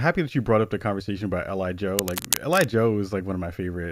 happy that you brought up the conversation about LI Joe. Like LI Joe is like one of my favorite.